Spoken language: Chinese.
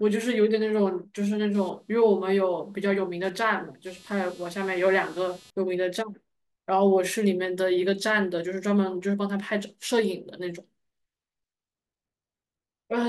我就是有点那种，就是那种，因为我们有比较有名的站嘛，就是泰国下面有两个有名的站，然后我是里面的一个站的，就是专门就是帮他拍照摄影的那种。嗯，